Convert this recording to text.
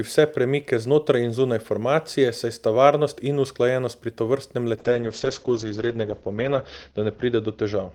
vse premike znotraj in zunaj formacije, saj sta varnost in usklajenost pri tovrstnem letenju vseskozi izrednega pomena, da ne pride do težav.